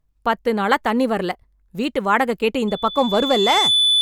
பத்து நாளா தண்ணி வரல, வீட்டு வாடகை கேட்டு இந்த பக்கம் வருவல?